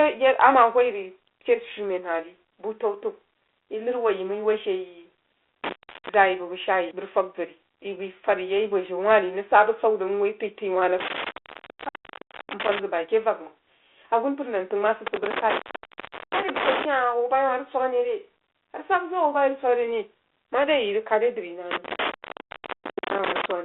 yad a mah whoi rig a keh shumen hah ri buh təiu təiu yi lər woi yi mang yo woi she yi zaa yi bəg bəg shaa yi bəg rig fag dori yi bəi fad rig yai abo jiu wah ri mang sah busau rig nwoi təi-tai wah rig zəg bai ake vak mah a gunpər nan təng mah si keh hah mhoo saí wah rig swag ane re a rig sah busau ahoo bai wah rig swag ane re mau yi yi rig khad re din yi nanəm swag